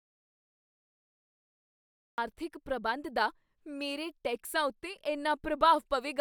ਆਰਥਿਕ ਪ੍ਰਬੰਧ ਦਾ ਮੇਰੇ ਟੈਕਸਾਂ ਉੱਤੇ ਇੰਨਾ ਪ੍ਰਭਾਵ ਪਵੇਗਾ।